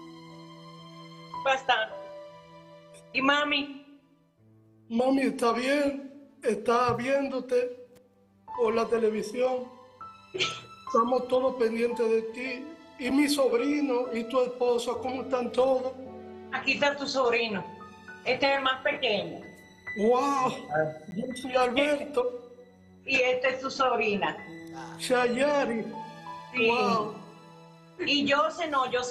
Bastante. ¿Y mami? Mami está bien, está viéndote por la televisión. Estamos todos pendientes de ti. ¿Y mi sobrino y tu esposo, cómo están todos? Aquí está tu sobrino. Este es el más pequeño. ¡Wow! Ah. Yo soy Alberto. Y esta es su sobrina. Chayari. Y yo no, yo